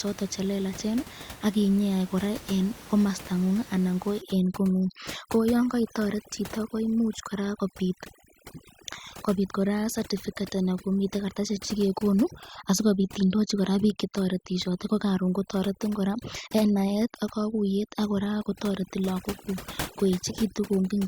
choton chelelachen akinyeyai kora komastangu anan ko eng kongung, ko yon kaitoret chito koimuch koraa kobit kartasishek chekekonu sikobit indochi bik chetoretishote , ko karon kotoretin koraa eng naet ak kakuyet koraa kotoreti lagokuk koechikitun kongen